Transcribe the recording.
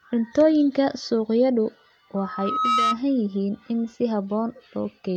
Cuntooyinka suuqyadu waxay u baahan yihiin in si habboon loo